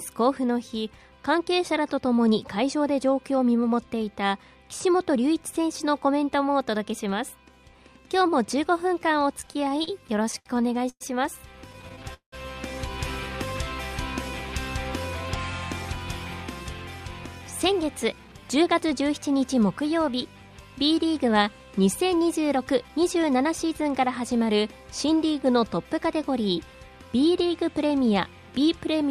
ス交付の日関係者らとともに会場で状況を見守っていた岸本隆一選手のコメントもお届けします今日も15分間お付き合いよろしくお願いします先月10月17日木曜日 B リーグは2026-27シーズンから始まる新リーグのトップカテゴリー B リーグプレミア B プレ